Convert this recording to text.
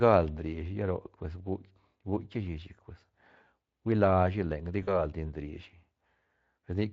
digal drishi lla roc pues guit- guitkia shi chic pues huila shi lenga ti galdi ndri shi sic